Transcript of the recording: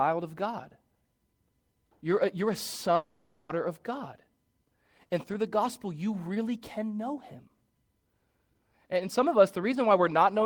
child of God. You're a, you're a son daughter of God. And through the gospel, you really can know him. And some of us, the reason why we're not knowing